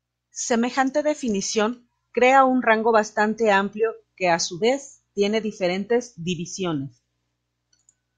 Semejante definición crea un rango bastante amplio que a su vez tiene diferentes divisiones.